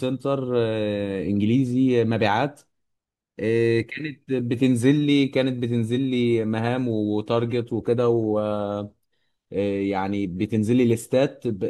سنتر إنجليزي آه، مبيعات آه، كانت بتنزل لي كانت بتنزل لي مهام وتارجت وكده ويعني بتنزل لي ليستات